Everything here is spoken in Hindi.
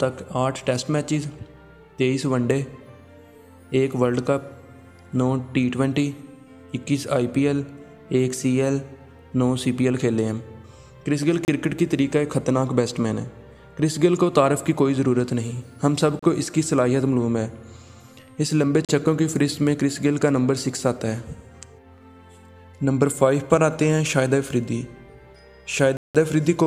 तक आठ टेस्ट मैचेस, तेईस वनडे एक वर्ल्ड कप नौ टी ट्वेंटी इक्कीस आई पी एल एक सी एल नौ सी पी एल खेले हैं क्रिस गिल क्रिकेट की तरीका एक ख़तरनाक बैट्समैन है क्रिस गिल को तारफ़ की कोई ज़रूरत नहीं हम सबको इसकी सलाहियत मलूम है इस लंबे चक्कों की फहरिस्त में क्रिस गिल का नंबर सिक्स आता है नंबर फाइव पर आते हैं शाहिद अफरीदी शाहिद अफरीदी को